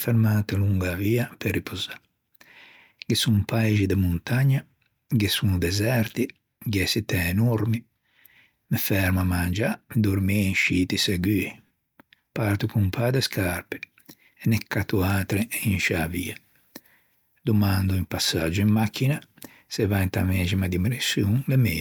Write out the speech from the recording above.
fermate longo a via pe riposâ. Ghe son paixi de montagna, ghe son deserti, gh'é çittæ enormi. Me fermo a mangiâ, dormî in sciti segui. Parto con un pâ de scarpe e ne catto atre in sciâ via. Domando un passaggio in machina, se va inta mæxima direçion, l'é megio